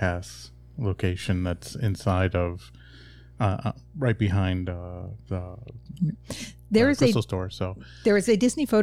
Pass location that's inside of uh, uh right behind uh, the there uh, is crystal a, store. So there is a Disney